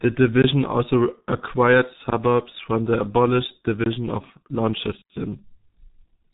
The division also acquired suburbs from the abolished Division of Launceston.